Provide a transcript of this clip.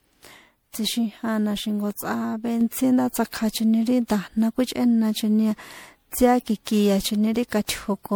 tsixijan na xi̱nko tsꞌave ntsí ndá tsjakjachoni ri nda̱jna kuíchꞌénachoni a tsiaki̱kia̱choni ri kaṭjo̱ ko